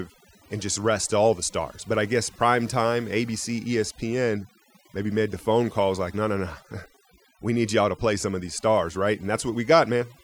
and just rest all the stars. But I guess prime time, ABC, ESPN, maybe made the phone calls like, no, no, no, we need y'all to play some of these stars, right? And that's what we got, man.